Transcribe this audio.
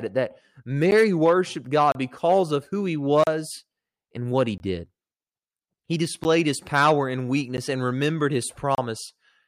it, that Mary worshiped God because of who he was and what he did. He displayed his power and weakness and remembered his promise